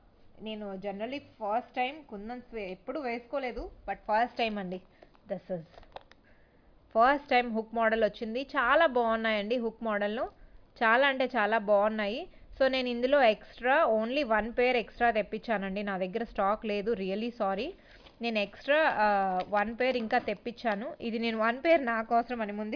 నేను generally first time kundans ఎప్పుడు వేసుకోలేదు బట్ ఫస్ట్ టైం అండి this is first time hook model వచ్చింది చాలా బాగున్నాయండి హుక్ మోడల్ను చాలా అంటే చాలా బాగున్నాయి సో నేను ఇందులో extra only one pair extra తెప్పించానండి నా దగ్గర స్టాక్ లేదు రియలీ సారీ నేను ఎక్స్ట్రా వన్ పేర్ ఇంకా తెప్పించాను ఇది నేను వన్ పేర్ నా కోసం అని ముందే